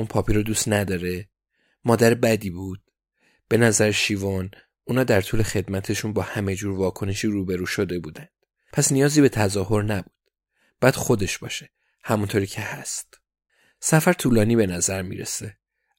اون پاپی رو دوست نداره مادر بدی بود به نظر شیوان اونا در طول خدمتشون با همه جور واکنشی روبرو شده بودند پس نیازی به تظاهر نبود بعد خودش باشه همونطوری که هست سفر طولانی به نظر میرسه